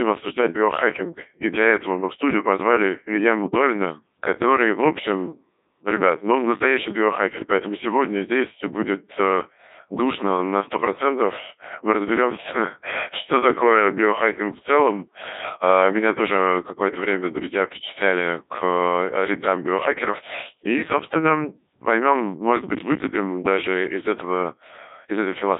обсуждать биохакинг. И для этого мы в студию позвали Илья Мутовина, который, в общем, ребят, ну, настоящий биохакер. Поэтому сегодня здесь будет э, душно на 100%. Мы разберемся, что такое биохакинг в целом. А, меня тоже какое-то время друзья причисляли к э, рядам биохакеров. И, собственно, поймем, может быть, выцепим даже из этого из этой философии